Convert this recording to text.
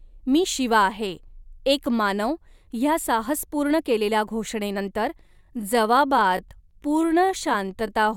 मी शिवा आहे. एक मानव', ह्या साहसपुर्ण केलेल्या घोषणेनंतर, जवाबात, पुर्ण शांतता